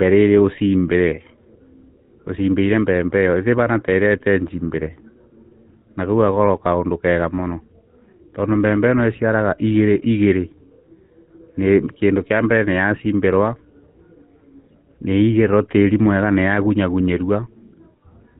rĩrĩ ũcimbĩrĩre, ũcimbĩire mbembe ĩyo ĩtivaana terei tee njimbĩre na kau gakorogo kaũndũ kega mũno, tondũ mbembe ĩno ĩciaraga igĩrĩ igĩrĩ, kĩndũ kia mbere nĩyacimbĩrwo, nĩĩigirwo tĩĩri mwega nĩyagunyagunyĩrua